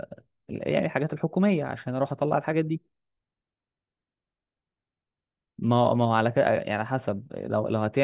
يعني الحاجات الحكومية عشان أروح أطلع الحاجات دي ما هو ما هو على كده يعني حسب لو لو